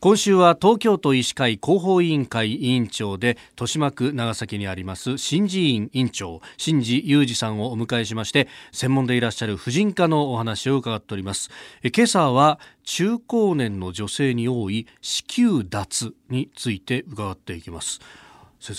今週は東京都医師会広報委員会委員長で豊島区長崎にあります新治院委員長新治裕二さんをお迎えしまして専門でいらっしゃる婦人科のお話を伺っておりますえ今朝は中高年の女性に多い子宮脱について伺っていきます先生